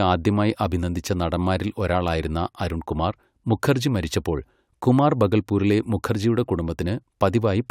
ആദ്യമായി അഭിനന്ദിച്ച നടന്മാരിൽ ഒരാളായിരുന്ന അരുൺ കുമാർ മുഖർജി മരിച്ചപ്പോൾ, കുമാർ ഭഗൽപൂരിലെ മുഖർജിയുടെ കുടുംബത്തിന് പതിവായി